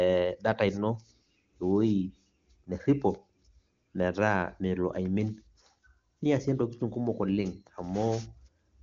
data ino ewoi nerripo, metaa melo aimin. Niasie ntokiting kumok oleng, amu